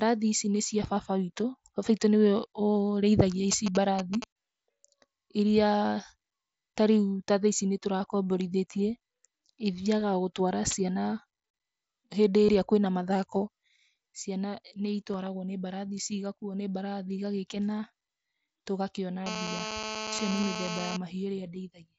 Mbarati ici nĩ cia baba witũ, baba witũ nĩwe ũrĩithagia ici mbarathi, iria tarĩu ta thaa ici nĩtũrakomborithĩtie, ithiaga gũtwara ciana hĩndĩ ĩrĩa kwĩna mathako. Ciana nĩ itwaragwo nĩ mbarathi, cigakuo nĩ mbarathi cigakuo nĩ mbrathi igagĩkena, tũgakĩona mbia. Icio nĩ mĩthemba ya mahiũ ĩrĩa ndĩithagia.